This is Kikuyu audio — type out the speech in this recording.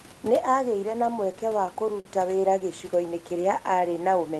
Nĩ aagĩire na mweke wa kũruta wĩra gĩcigo-inĩ kĩrĩa arĩ na ũmenyo